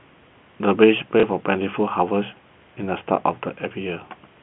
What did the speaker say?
the villagers pray for plentiful harvest at the start of every year